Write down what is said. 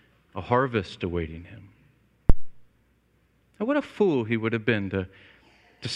a harvest awaiting him. And what a fool he would have been to, to